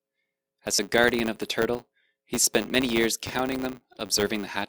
As a guardian of the turtle, he's spent many years counting them, observing the